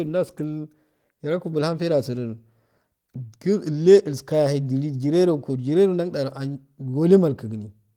hh ndawdeyo ndalskul bariku bulah faidal so du kuh illo ils kayo yohey dilu jize reko jire ndal gani woleinal ilkanguni